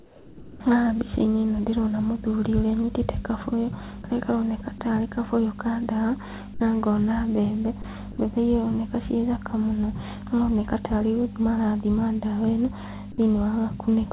Haha mbica-inĩ ndĩrona mũthuri ũrĩa ũnyitĩte kabuyu, karĩa karoneka tarĩ ka ndawa , na ngona mbembe, mbembe iria ironeka ci thaka mũno, ironeka tarĩ gũthima arathima ndawa ĩno thĩiniĩ wa gakunĩko,